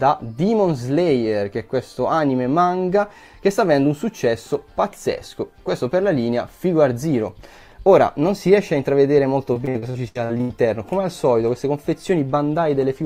da Demon Slayer, che è questo anime manga che sta avendo un successo pazzesco. Questo per la linea Figure Zero. Ora, non si riesce a intravedere molto bene cosa ci sia all'interno. Come al solito, queste confezioni Bandai delle